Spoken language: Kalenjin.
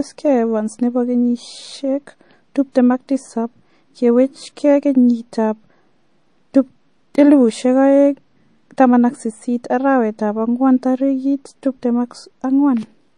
kowesei Evans nebo keyisiek 27 kiwachen keyiit ab 2018 arawet ab angwan tarigit 24.